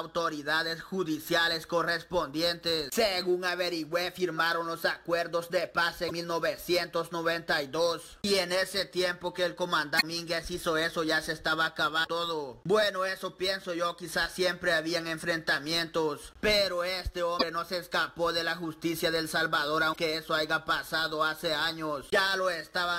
autoridades judiciales correspondientes. Según averigüe firmaron los acuerdos de paz 1992. Y en ese tiempo que el comandante Domínguez hizo eso ya se estaba acabando todo. Bueno, eso pienso yo, quizás siempre habían enfrentamientos. Pero este hombre no se escapó de la justicia del Salvador aunque eso haya pasado hace años. Ya lo estaban